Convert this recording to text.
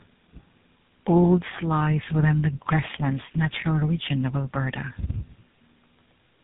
Olds lies within the Grasslands Natural Region of Alberta.